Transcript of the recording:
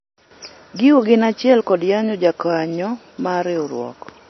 gigo gin achiel kod yanyo jokanyo mar riwruok